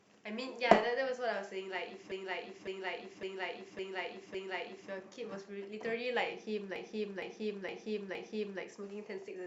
I mean ya that that was what I was saying like if your kid was real literally like him like smoking ten sticks a